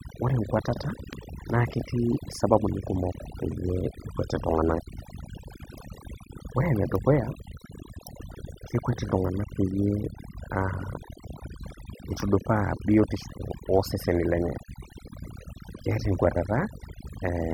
Ore enkwatata na ketiisababuni kumok pekwet ltunganak, ore enedukuya kekwet ltunganak peyie aa etudupaa biotisho oseseni lenye, keata enkwatata